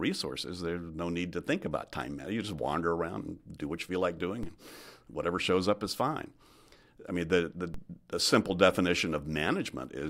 resources, there's no need to think about time. You just wander around and do what you feel like doing, and whatever shows up is fine. I mean, the, the, the simple definition of management is